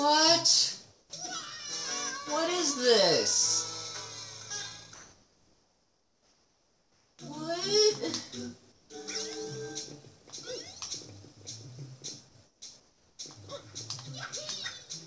What? What is this? What?